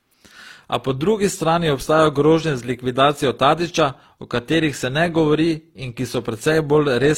A po drugi strani obstajajo grožnje z likvidacijo Tadića, o katerih se ne govori in ki so precej bolj